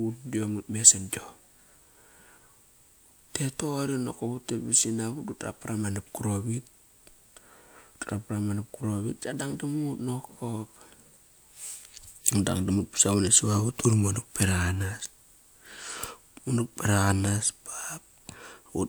utidom ut mesan giom. Utet toqori nokop utet ba sinavuk dut trap par ama nap karop vit, ut trap para ma nap karovit sa dangdam mut nokop. Dangdam mut ba savone savavat, duri monak bevaq anas. Uri monak bevaq anas ba ba